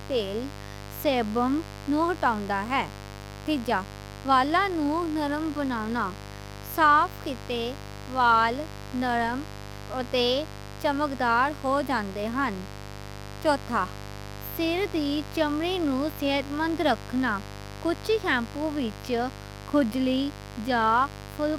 تیل، سیبم نوں ہٹاؤندا ہے۔ تیجا، والاں نوں نرم بنانا۔ صاف کیتے وال نرم اتے چمکدا ہو جاندے نیں۔ چوٹھا، سر دی چمڑی نوں صحت مند رکھنا۔ کجھ شیمپو وچ کھجلی جاں پھُلکا